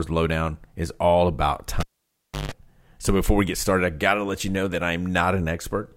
Lowdown is all about time So before we get started, I got to let you know that I am not an expert.